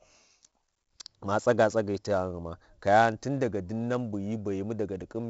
ma tsiga tsagyi ti ghanghuma kayani tun daga dinan buhyi bayimu daga ƙin